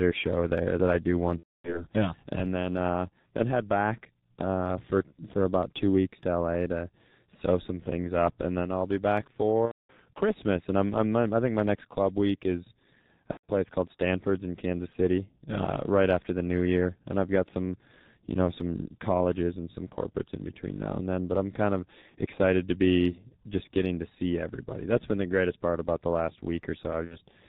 show there that I do once Yeah, and then uh, then head back uh, for for about two weeks to LA to sew some things up, and then I'll be back for Christmas. And I'm, I'm I think my next club week is at place called Stanford's in Kansas City, yeah. uh, right after the New Year, and I've got some you know some colleges and some corporates in between now and then but i'm kind of excited to be just getting to see everybody. That's been the greatest part about the last week or so. I've just